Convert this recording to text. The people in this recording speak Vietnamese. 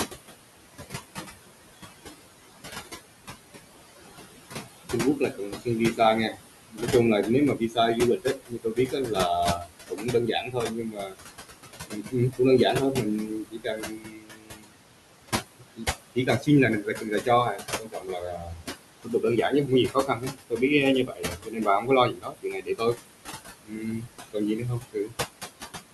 Trung Quốc là cần xin visa nha nói chung là nếu mà visa du lịch ấy, như tôi biết á là cũng đơn giản thôi nhưng mà ừ, ừ, cũng đơn giản thôi mình chỉ cần chỉ, chỉ cần xin là, là là cho à quan trọng là à, thủ tục đơn giản chứ không có gì khó khăn hết tôi biết à, như vậy à. cho nên bà không có lo chuyện đó chuyện này để tôi Ừm, còn gì nữa không ừ